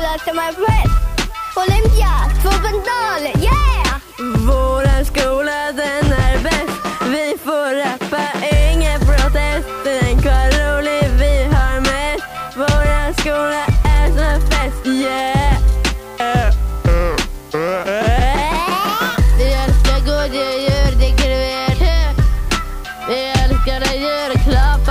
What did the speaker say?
till my breath Olympia, två bendaler, yeah! Våran skola den är bäst Vi får rappa, ingen protest Den kvar rolig, vi har mest Våran skola